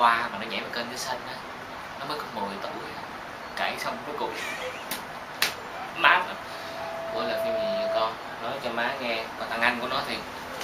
khoa mà nó nhảy vào kênh cái xanh á nó mới có 10 tuổi kể xong nó cười má của là phim gì vậy con nói cho má nghe còn thằng anh của nó thì